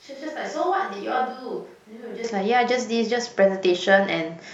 she was just like so what did you all do and then we were just like ya just this just presentation and